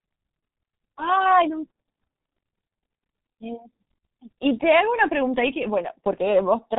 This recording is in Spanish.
Ay, no Es- Y te hago una pregunta ahí que, bueno, porque vos